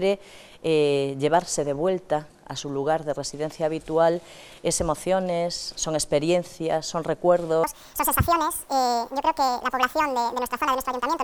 eh, llevarse de vuelta a su lugar de residencia habitual es emociones, son experiencias, son recuerdos, son sensaciones. Eh, yo creo que la población de nuestra zona, de nuestro ayuntamiento,